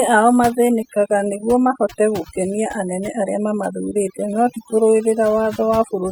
ao mathĩnĩkaga nĩguo mahote gũkenia anene arĩa mamathurĩte no ti kũrũĩrĩra watho wa bũrũri